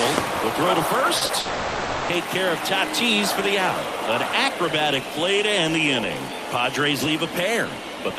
The throw to first. take care of Tatis for the out. An acrobatic play to end the inning. Padres leave a pair. But